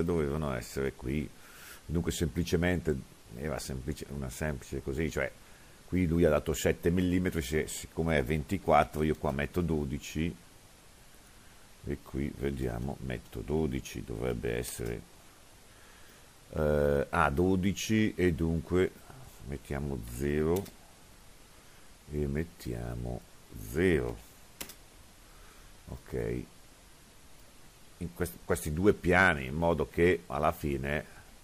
dovevano essere qui, dunque semplicemente era semplice, una semplice così, cioè qui lui ha dato 7 mm, siccome è 24 io qua metto 12 e qui vediamo metto 12, dovrebbe essere eh, a ah, 12 e dunque mettiamo 0 e mettiamo 0 ok in quest questi due piani in modo che alla fine